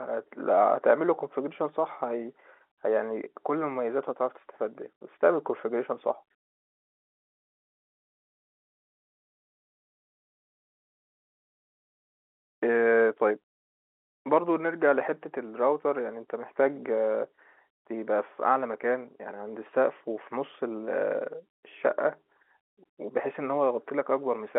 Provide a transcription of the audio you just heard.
هت... هتعمل له كونفجريشن صح هي... هي- يعني كل مميزاته هتعرف تستفاد بيها بس تعمل كونفجريشن صح إيه طيب برضو نرجع لحتة الراوتر يعني أنت محتاج آه، تبقى في أعلى مكان يعني عند السقف وفي نص ال- آه، الشقة وبحيث ان هو يغطي لك اكبر مساحة